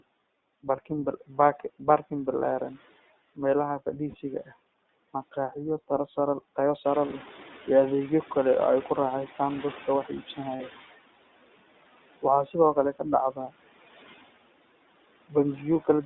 baarkin ballaaran, meelaha fadhiisiga ah, maqaaxiyo tayo sare leh, iyo adeegyo kale oo ay ku raaxaystaan dadka wax iibsanaya. Waxaa sidoo kale ka dhacda bandhigyo kala